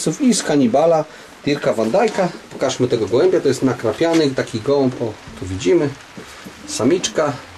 i z Kanibala, Dirka Van Dijk'a. Pokażmy tego gołębia, to jest nakrapiany, taki gołąb, o tu widzimy, samiczka.